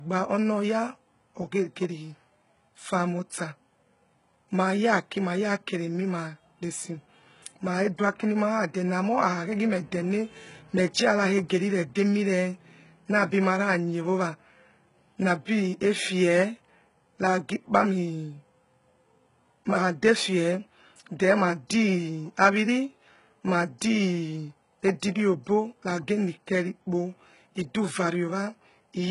onoyaokhegeri famoi otsa ma yaki marakeremumarese makhakhe dua aki mima nade ne amoi akha khe gimedene mejara khege nredemi re naboi mara nie wowa nabi efie ragikpami makha defie then ma di ariri ma di edirobo nadenikepo iduvare owa